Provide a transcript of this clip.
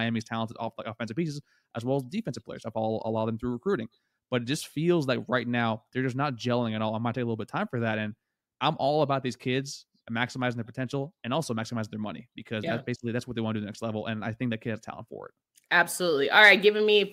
Miami's talented off like offensive pieces as well as defensive players. I follow a lot of them through recruiting. But it just feels like right now they're just not gelling at all. I might take a little bit of time for that. And I'm all about these kids maximizing their potential and also maximizing their money because yeah. that's basically that's what they want to do the next level. And I think that kid has talent for it. Absolutely. All right, giving me